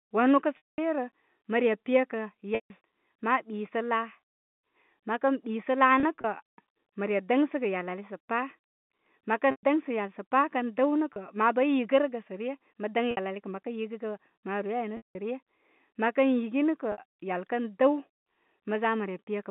wanu kə re rə, mə pekə' ma ɓisə laa, məkən bisə laa nə kə' mə re dəysəgə ya, ali sə' pa'. mə kən dəŋsə yal sə pa kən dəw nə' kə' ma pəy yigərəgə sa ryə. Ma dəŋ yal, ul kəma pə yigəgə makori ai nə ryə. Mə kə yigi nə' kə', yal kən dəw mə za mə re pe kə'